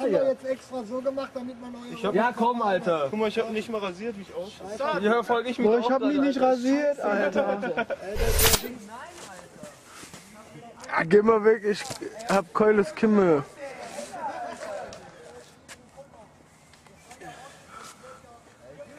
du ja. jetzt extra so gemacht, damit man euch. Ich hab ja, komm, Alter. Guck mal, ich hab nicht mal rasiert, wie ich aussehe. Ja, folg ich mir Boah, ich hab mich nicht rasiert, Alter. Alter, Ah, geh mal weg, ich hab keules Kimmel.